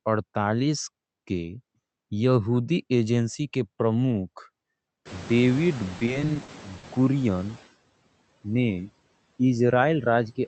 अड़तालिस के। यहूदी एजेंसी के प्रमुख डेविड वेन कुरियन। ने इजरायल राज्य